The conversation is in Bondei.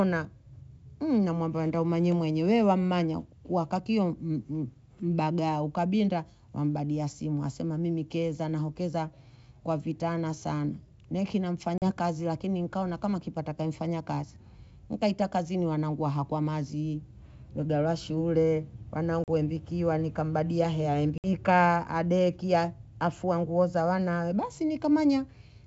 namwamba enda ummanye wenye, we wammanya kuwa kakio m- mbagaa, ukabinda nambadia simu asema mimi keza nahokeza kwa vitana sana, ne nkina mfanyakazi lakini nkaona ka kimpata kae mfanya kazi, nkaita kazini wanangu hakwamazi, legwala shule, wanangu hembikiwa, nikambadia heya hembika, adeki, afua nguo za wanae basi nkamamnya